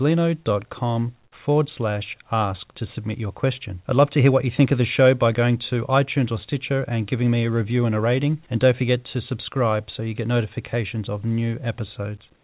biblino.com forward slash ask to submit your question. I'd love to hear what you think of the show by going to iTunes or Stitcher and giving me a review and a rating. And don't forget to subscribe so you get notifications of new episodes.